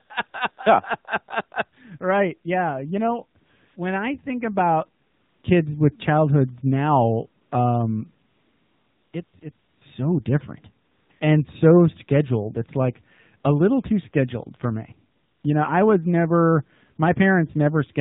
yeah. Right. Yeah. You know, when I think about kids with childhoods now, um, it's it's so different and so scheduled. It's like a little too scheduled for me. You know, I was never my parents never